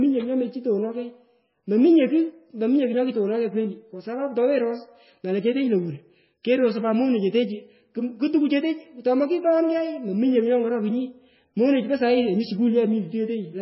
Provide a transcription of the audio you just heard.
mominye kugh nyomo kitoghonoy kugh mominye kugh mominye kugh nyomokitoghokey kwa sapu towenyi ros ngalechetechu lowur kesproi pat mone chetechu kumu kutukuchete tomokitoghan key mominye nyongorokunyi monachu po sukul ye milutai yeteyi